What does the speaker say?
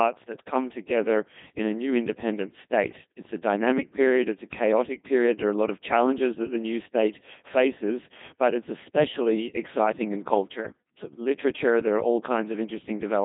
parts that come together in a new independent state. It's a dynamic period, it's a chaotic period. There are a lot of challenges that the new state faces, but it's especially exciting in culture so literature. There are all kinds of interesting